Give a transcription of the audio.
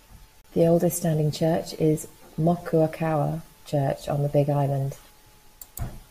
The oldest standing church is Mokuaikaua Church on the Big Island.